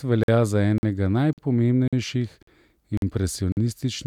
velja za enega najpomembnejših impresionističnih